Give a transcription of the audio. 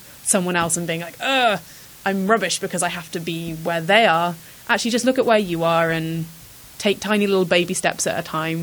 someone else and being like uh i'm rubbish because i have to be where they are actually just look at where you are and take tiny little baby steps at a time